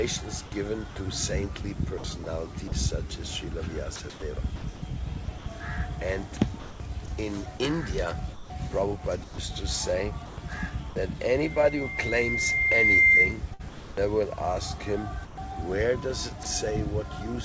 revelations given to saintly personalities such as Srila Vyasadeva. And in India, Prabhupada used to say that anybody who claims anything, they will ask him, where does it say what you